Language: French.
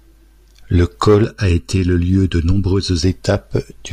Le col a été le lieu de nombreuses étapes du